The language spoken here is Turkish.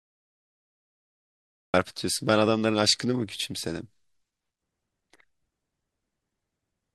çarpıtıyorsun? Ben adamların aşkını mı küçümsedim?